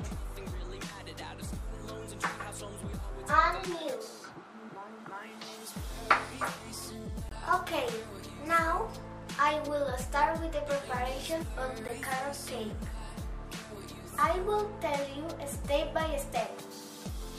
Okay, now I will start with the preparation of the carrot cake. I will tell you step by step.